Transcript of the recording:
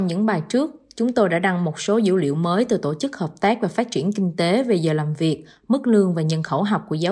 những bài trước, chúng tôi đã đăng một số dữ liệu mới từ Tổ chức Hợp tác và Phát triển Kinh tế về giờ làm việc, mức lương và nhân khẩu học của giáo